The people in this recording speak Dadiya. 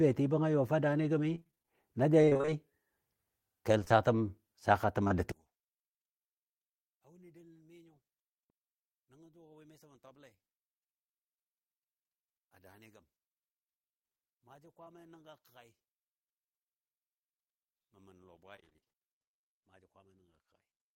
bɛti bəng yɔ fa daani gəmi na ja yɔi kel sakatəma dou təgo a wunɨ delən nɨ mi nyo, jʊ a bwɨ miso mə twable a daa nɨ gəm, maaji Kwaammai nəngɔ a kəggai, mə mənən lɔ bwayilɨɨ, maa ji kwaammai nəngɔ a kəggi. Mə